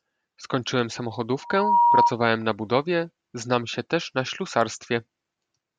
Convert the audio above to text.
Skończyłem samochodówkę, pracowałem na budowie, znam się też na ślusarstwie.